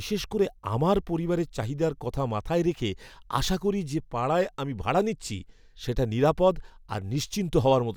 বিশেষ করে আমার পরিবারের চাহিদার কথা মাথায় রেখে আশা করি, যে পাড়ায় আমি ভাড়া নিচ্ছি সেটা নিরাপদ আর নিশ্চিন্ত হওয়ার মতন